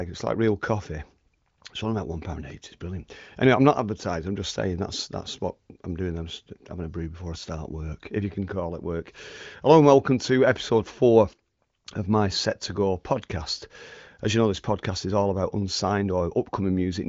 It's like real coffee. It's only about one It's brilliant. Anyway, I'm not advertising. I'm just saying that's that's what I'm doing. I'm having a brew before I start work, if you can call it work. Hello and welcome to episode four of my Set to Go podcast. As you know, this podcast is all about unsigned or upcoming music,